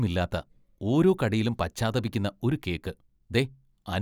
രുചിയുമില്ലാത്ത, ഓരോ കടിയിലും പശ്ചാത്തപിക്കുന്ന ഒരു കേക്ക് ദേ